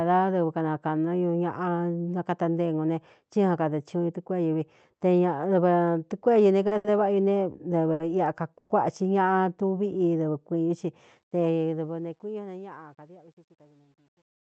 kādā dɨvɨ kanakāꞌnu ñu ñaꞌa ñakata ntéñu ne thí an kade chiuꞌun ñu tɨkué ū vi te ñdɨvɨ tɨkuée ū ne kade váꞌa ñu ne dɨvɨ ia kakuáꞌa chi ñaꞌa tuví i dɨvɨ kuīꞌñū ci te dɨvɨ nē kuii u neé ñaꞌa kadiáꞌvi xí i kañoꞌnu ntixe ne tɨkuée